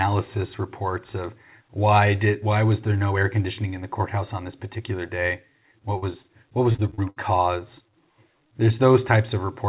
analysis reports of why did why was there no air conditioning in the courthouse on this particular day? What was what was the root cause? There's those types of reports